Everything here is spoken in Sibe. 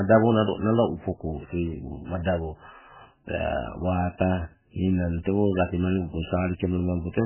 madawo nalo upoko teie madawo, tee wata ninang tewo late malilungpo salike onilimampo tee